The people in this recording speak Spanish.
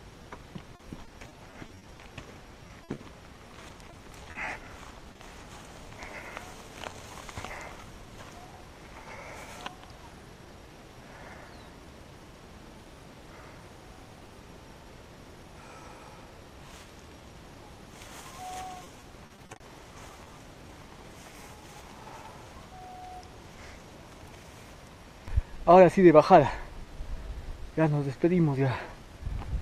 Ahora sí de bajada. Ya nos despedimos ya.